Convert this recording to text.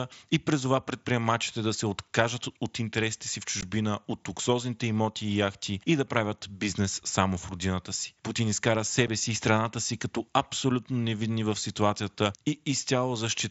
и призова предприемачите да се откажат от интересите си в чужбина, от луксозните имоти и яхти и да правят бизнес само в родината си. Путин изкара себе си и страната си като абсолютно невидни в ситуацията и изцяло